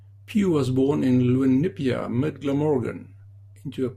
Pugh was born in Llwynypia, Mid Glamorgan, into a